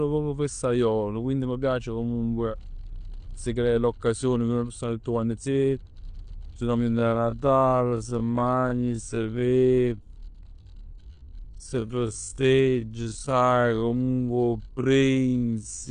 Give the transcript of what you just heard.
poc festaiolo, quindi mi piace comunque che s' crea l'occasione e 'amma sta tutt quant insiem, si nomina Natal, s' magna, s' bev. S' festeggia, sai comunque 'o brindisi,